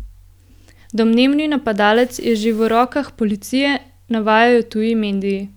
Domnevni napadalec je že v rokah policije, navajajo tuji mediji.